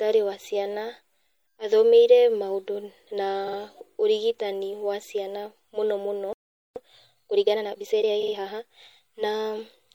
wa ciana, athomeire maũndũ na ũrigitani wa ciana mũnomũno, kũringana na mbica ĩrĩa ĩ haha. Na